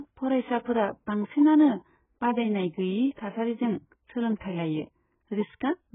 फरायसाफोरा बांसिनानो बादायनायगैयि थासारिजों सोलोंथाय लायो, रिस्कआ